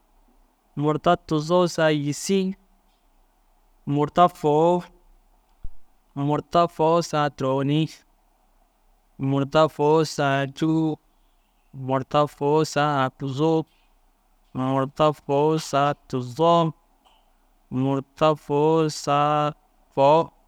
murta, tuzoo, saa, yîssi, murta, fôu. Murta, fôu, saa, turoni, murta, fôu, saa, cûu, murta, fôu, saa, aguzuu, murta, fôu, saa, tuzoo, murta, fôu, saa, fôu,